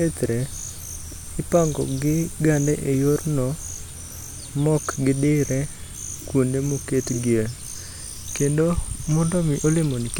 kethre, ipango gi gane e yorno mok gidire kuonde moket gie, kendo mondo mi olemoni